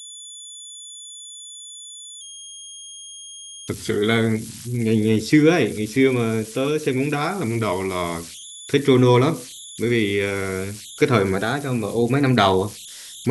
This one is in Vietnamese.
thật sự là ngày ngày xưa ấy, ngày xưa mà tớ xem bóng đá là ban đầu là thích Ronaldo lắm. Bởi vì ờ, cái thời mà đá cho MU mấy năm đầu, á,